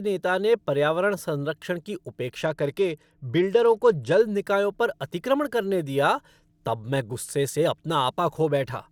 राजनेता ने पर्यावरण संरक्षण की उपेक्षा कर के बिल्डरों को जल निकायों पर अतिक्रमण करने दिया तब मैं गुस्से से अपना आपा खो बैठा।